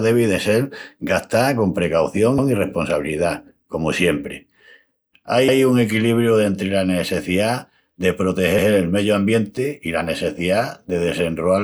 devi de sel gastá con precaución i responsabilidá. Comu siempri, ai un equilibru dentri la nesseciá de protegel el meyu ambienti i la nesseciá de desenroal